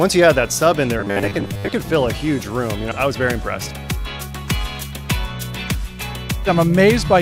Once you have that sub in there, man, it can it can fill a huge room. You know, I was very impressed. I'm amazed by